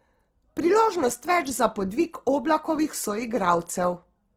Priložnost več za podvig Oblakovih soigralcev?